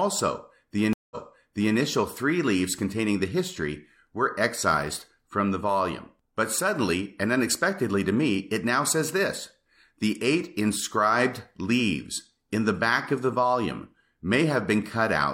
Also, the initial three leaves containing the history were excised from the volume. But suddenly and unexpectedly to me, it now says this. The eight inscribed leaves in the back of the volume may have been cut out